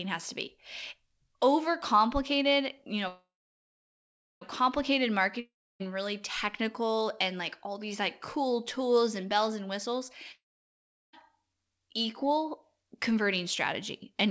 has to be overcomplicated, you know, complicated marketing and really technical and like all these like cool tools and bells and whistles equal converting strategy and